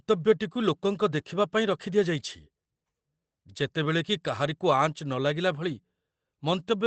ମନ୍ତବ୍ୟଟିକୁ ଲୋକଙ୍କ ଦେଖିବା ପାଇଁ ରଖିଦିଆଯାଇଛି, ଯେତେବେଳେ କି କାହାରିକୁ ଆଞ୍ଚ ନ ଲାଗିଲା ଭଳି ମନ୍ତବ୍ୟଗୁଡ଼ିକୁ